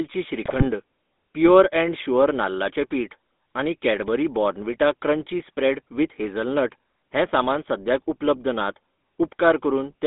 वेलची shrikhand, pure and sure नाल्लाचें पिठ आनी Cadbury Bournvita crunchy spread with hazelnut हें सामान सद्याक उपलब्ध नात, उपकार करून ते